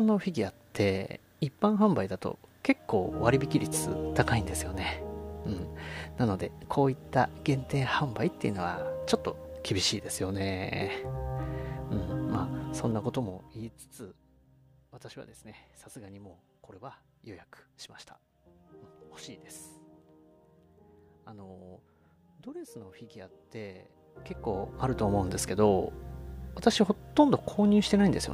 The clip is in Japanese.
んのフィギュアって、一般販売だと結構割引率高いんですよね。うん。なので、こういった限定販売っていうのはちょっと厳しいですよね。うん。まあ、そんなことも言いつつ、私はですね、さすがにもうこれは予約しました。うん、欲しいです。あの、ドレスのフィギュアって結構あると思うんですけど、私ほとんど購入してないんですよ